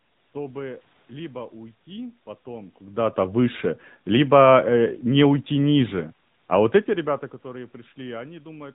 чтобы либо уйти потом куда-то выше, либо э, не уйти ниже. А вот эти ребята, которые пришли, они думают,